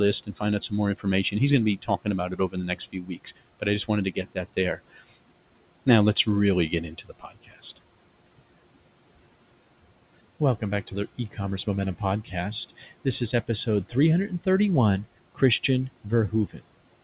list and find out some more information. He's going to be talking about it over the next few weeks, but I just wanted to get that there. Now, let's really get into the podcast. Welcome back to the e-commerce momentum podcast. This is episode 331, Christian Verhoeven.